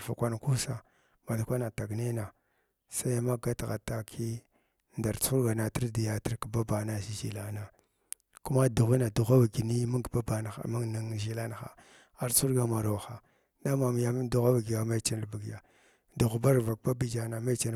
kwannan kussa band kwana fag nayna sai ma ghatgha takiy ndar chuhurganatr da yaatra kbabana dʒhiilana kuma dughuni dughwa uhgyəgni mung babanhaa mung zhikn ha ar chuhurga maraw ha na mam yaamiya dughwa wadyəga mai chingalbigiya dugh ghubar vak babijana mai